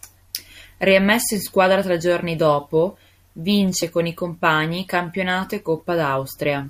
Riammesso in squadra tre giorni dopo, vince con i compagni campionato e Coppa d'Austria.